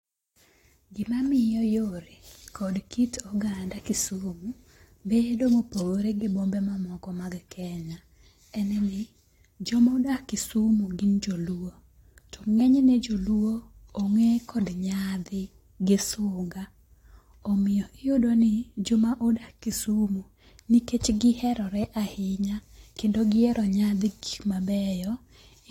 Gimamiyo yore kod kit oganda Kisumu bedo mopogore gi bombe mamokomag Kenya en ni, jomodak Kisumu gi joluo. To ng'eny ne joluo ong'e kod nyadhi gi sunga. Omiyo iyudo ni joma odak Kisumu nikech giherore ahinya kendo gihero nyadhi gin gik mabeyo,